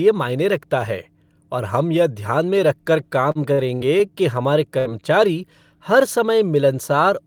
लिए मायने रखता है और हम यह ध्यान में रखकर काम करेंगे कि हमारे कर्मचारी हर समय मिलनसार